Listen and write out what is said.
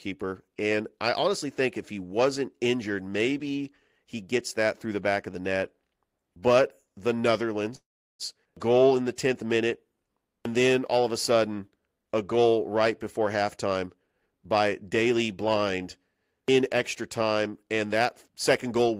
goalkeeper. And I honestly think if he wasn't injured, maybe he gets that through the back of the net. But the Netherlands, goal in the 10th minute, and then all of a sudden, a goal right before halftime by Daley Blind in extra time. And that second goal